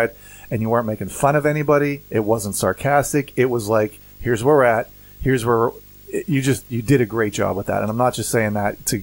and you weren't making fun of anybody. It wasn't sarcastic. It was like, here's where we're at. Here's where you just you did a great job with that, and I'm not just saying that to